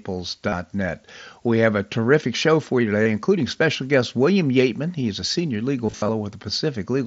lifeinnaples.net. We have a terrific show for you today, including special guest William Yeatman. He is a senior legal fellow with the Pacific Legal